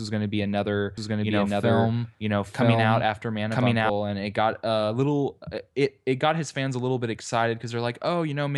was going to be another, you know, film coming out after Man of Uncle, and it got a little, uh, it it got his fans a little bit excited because they're like, oh, you know,